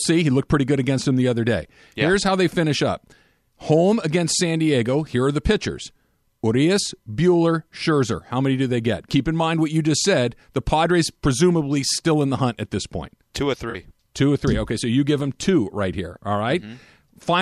see. He looked pretty good against him the other day. Yeah. Here's how they finish up: home against San Diego. Here are the pitchers: Urias, Buehler, Scherzer. How many do they get? Keep in mind what you just said. The Padres presumably still in the hunt at this point. Two or three. Two or three. Okay, so you give them two right here. All right? mm-hmm. Final